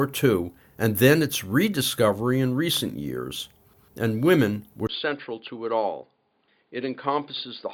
II, and then its rediscovery in recent years. And women were central to it all. It encompasses the